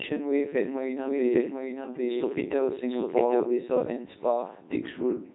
Passion Wave At Marina Bay Sofitel Singapore Resort and Spa Dix Road